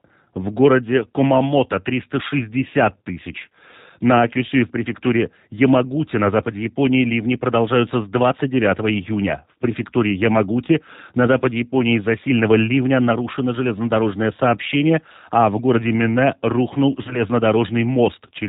в городе Комамото 360 тысяч. На Акюсю и в префектуре Ямагути на западе Японии ливни продолжаются с 29 июня. В префектуре Ямагути на западе Японии из-за сильного ливня нарушено железнодорожное сообщение, а в городе Мюне рухнул железнодорожный мост через